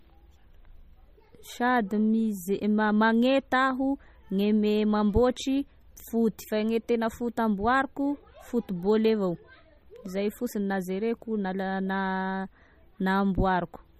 Sady mije -ma- magneta aho, ne- me- mamboatry foot, fa gne tegna foot amboariko foot bôly avao, zay fosiny na jereko na la na amboariko.